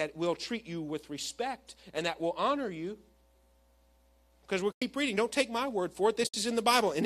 that will treat you with respect and that will honor you. Because we'll keep reading. Don't take my word for it. This is in the Bible an